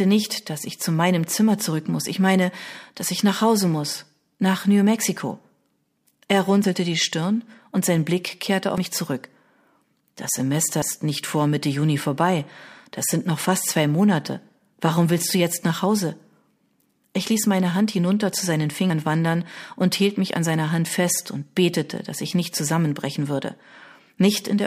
nicht, dass ich zu meinem Zimmer zurück muss. Ich meine, dass ich nach Hause muss. Nach New Mexico. Er runzelte die Stirn und sein Blick kehrte auf mich zurück. Das Semester ist nicht vor Mitte Juni vorbei. Das sind noch fast zwei Monate. Warum willst du jetzt nach Hause? Ich ließ meine Hand hinunter zu seinen Fingern wandern und hielt mich an seiner Hand fest und betete, dass ich nicht zusammenbrechen würde. Nicht in der